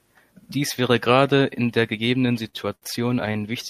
Dies wäre gerade in der gegebenen Situation ein